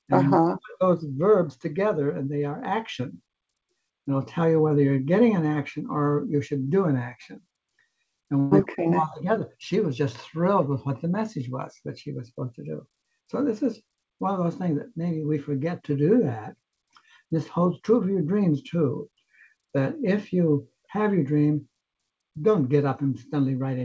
And uh-huh. put those verbs together and they are action it'll tell you whether you're getting an action or you should do an action. And when okay. they all together, she was just thrilled with what the message was that she was supposed to do. So this is one of those things that maybe we forget to do that. This holds true for your dreams too, that if you have your dream, don't get up and suddenly write it